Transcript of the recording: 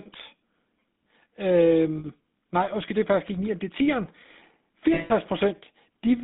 Øhm, nej, undskyld, det er faktisk ikke 9, det er 10'eren, 54 procent, de